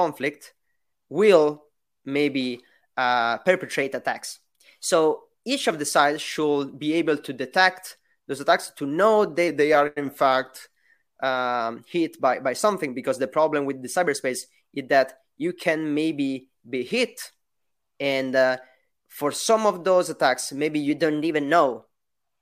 conflict will maybe uh, perpetrate attacks. So each of the sides should be able to detect those attacks to know they, they are in fact um, hit by, by something because the problem with the cyberspace is that you can maybe be hit. And uh, for some of those attacks, maybe you don't even know